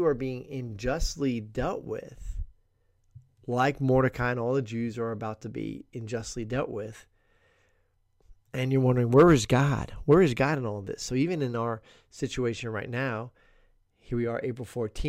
are being unjustly dealt with like Mordecai and all the Jews are about to be unjustly dealt with and you're wondering, where is God? Where is God in all of this? So, even in our situation right now, here we are, April 14th,